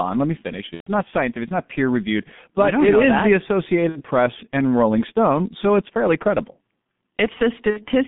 on, let me finish. not scientific. It's not peer reviewed, but it is that. the Associated Press and Rolling Stone, so it's fairly credible. It's a statistically